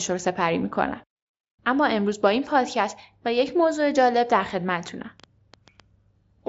رو سپری میکنم اما امروز با این پادکست و یک موضوع جالب در خدمتتونم